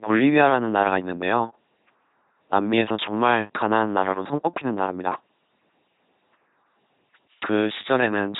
볼리비아라는 나라가 있는데요. 남미에서 정말 가난한 나라로 손꼽히는 나라입니다. 그 시절에는